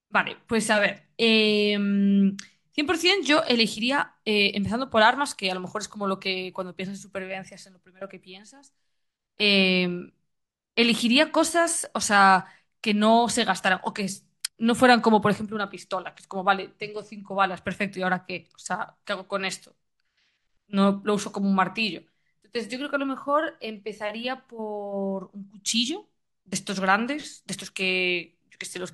Vale, pues a ver, eh, cien por 100% yo elegiría, eh, empezando por armas, que a lo mejor es como lo que cuando piensas en supervivencia es en lo primero que piensas. Eh, elegiría cosas, o sea, que no se gastaran o que s- no fueran como, por ejemplo, una pistola, que es como, vale, tengo cinco balas, perfecto, ¿y ahora qué? O sea, ¿qué hago con esto? No lo uso como un martillo. Entonces, yo creo que a lo mejor empezaría por un cuchillo de estos grandes, de estos que, yo qué sé, los